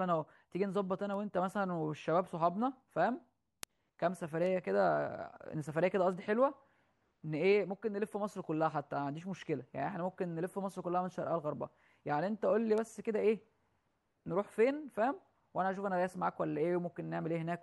اهو تيجي نظبط انا وانت مثلا والشباب صحابنا فاهم كام سفريه كده ان سفريه كده قصدي حلوه ان ايه ممكن نلف مصر كلها حتى ما عنديش مشكله يعني احنا ممكن نلف مصر كلها من شرقها لغربها يعني انت قول لي بس كده ايه نروح فين فاهم وانا اشوف انا دايس معاك ولا ايه وممكن نعمل ايه هناك